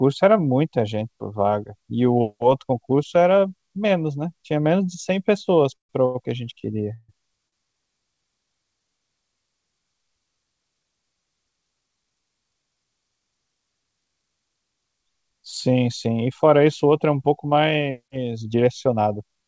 era muita gente por vaga. E o outro concurso era menos, né? Tinha menos de 100 pessoas para o que a gente queria. Sim, sim. E fora isso, o outro é um pouco mais direcionado.